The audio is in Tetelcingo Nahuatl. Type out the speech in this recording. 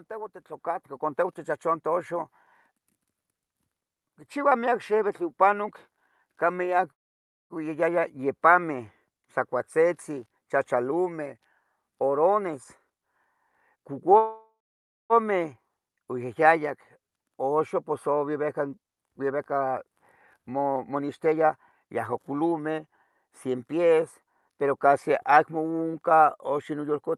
tehua titlacatqueh ca tehua tichahchantih uxa, quichiua miac xibitl yopanoc, ca miac yoyaya ipameh, tlacuatzitzi, chachalomeh, urones, couameh, oyahyayac, uxa pos oyabeh ya behca mo monextiyah, yaha columeh, cien pies, pero casi acmo unca non